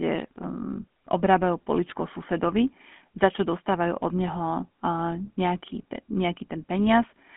mm, obrábajú poličko susedovi, za čo dostávajú od neho eh, nejaký, nejaký ten peniaz.